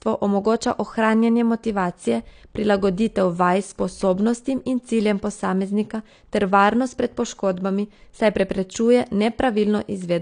omogoča ohranjanje motivacije, prilagoditev vaj sposobnostim in ciljem posameznika ter varnost pred poškodbami, saj preprečuje nepravilno izvedbo